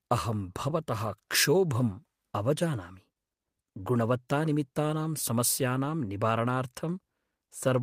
अहं भवतः क्षोभम् अवजानामि, गुणवत्तानिमित्तानां समस्यानां निवारणार्थं